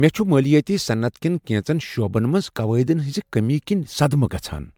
مےٚ چھٗ مٲلیاتی صنعت کٮ۪ن کینژن شعبن منٛز قواعدٕن ہنزِ كمی كِنہِ صدمہٕ گژھان۔